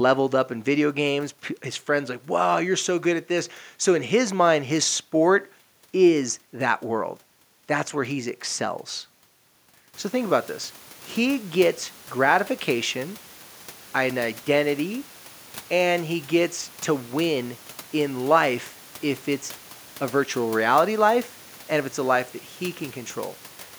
leveled up in video games. His friends like, "Wow, you're so good at this." So in his mind, his sport is that world. That's where he excels. So think about this. He gets gratification, an identity, and he gets to win in life if it's a virtual reality life and if it's a life that he can control.